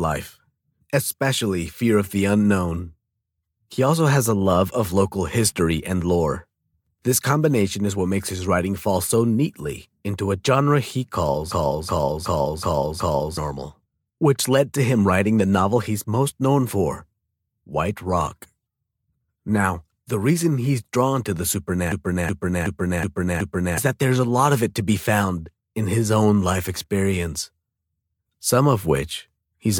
life, especially fear of the unknown. He also has a love of local history and lore. This combination is what makes his writing fall so neatly into a genre he calls Paranormal, which led to him writing the novel he's most known for, White Rock. Now, the reason he's drawn to the supernatural that there's a lot of it to be found in his own life experience some of which he's